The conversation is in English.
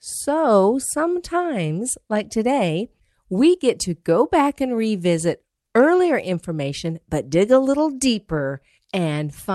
So sometimes, like today, we get to go back and revisit earlier information, but dig a little deeper and